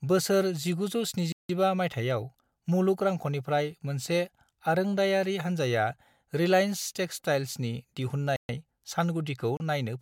बोसोर 1975 मायथाइयाव मुलुग रांख'निफ्राय मोनसे आरोंदायारि हान्जाया 'रिलायेन्स टेक्सटाइल्स'नि दिहुन्नाय सानगुदिखौ नायनो